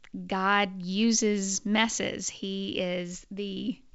God uses messes. He is the